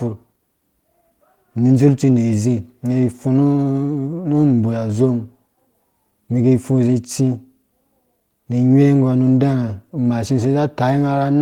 mĩ tsĩ nĩ nũ dɛrha machine side taingã ra nãng